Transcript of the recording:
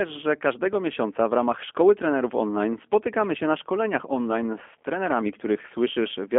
że każdego miesiąca w ramach Szkoły Trenerów Online spotykamy się na szkoleniach online z trenerami, których słyszysz w